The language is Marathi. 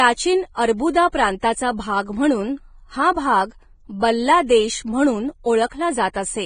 प्राचीन अर्बुदा प्रांताचा भाग म्हणून हा भाग बल्ला देश म्हणून ओळखला जात असे.